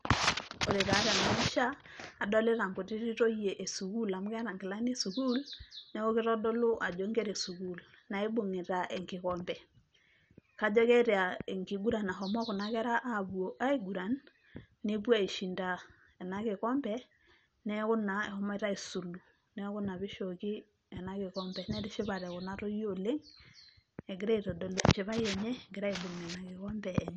ore taa tena pisha, adolita inkutitik toyie ee sukuul. amuu keeta inkilani ee sukuul, neku keitodolu ajo inkera ee sukuul naibung'ita enkikombe. kajo keeta enkiguran nashomo kuna kera apuo aiguran. nepuo aishinda ena kikombe neaku naa eshomoita aisulu. neaku ina pee eishooki ena kikombe. netishipate kuna toyie oleng' egira aitodolu enchipai enye egira aibung' ena kikombe